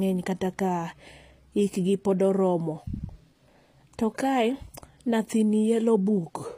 mangeny kata ka hik gi pod oromo. To ka e nyathini yelo buk,